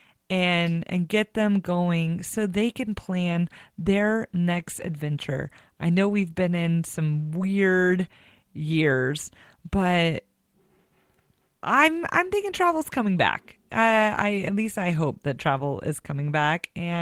and and get them going so they can plan their next adventure. I know we've been in some weird years, but I'm I'm thinking travel's coming back. Uh, I at least I hope that travel is coming back and